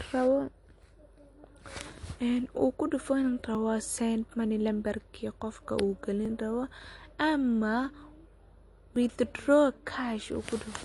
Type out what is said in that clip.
rawo uu kudufani rabo send money u galini rawo nambarki uu qofka u diri rabo. Ama [cs[withdraw cash u kudufani